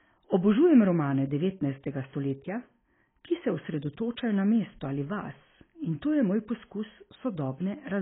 Obožujem romane devetnajstega stoletja, ki se osredotočajo na mesto ali vas, in to je moj poskus sodobne